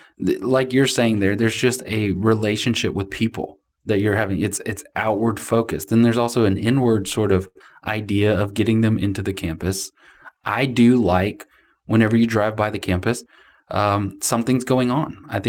like you're saying there, there's just a relationship with people that you're having. It's it's outward focused. Then there's also an inward sort of idea of getting them into the campus. I do like whenever you drive by the campus, um, something's going on. I think